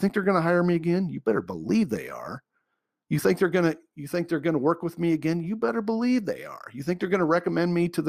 think they're going to hire me again? You better believe they are. You think they're going to you think they're going to work with me again? You better believe they are. You think they're going to recommend me to their